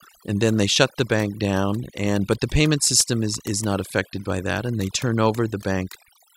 and then they shut the bank down and but the payment system is is not affected by that and they turn over the bank